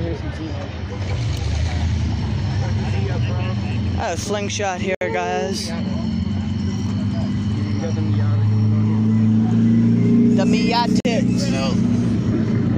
hear some Z I have a slingshot here, guys. The Miatic. No.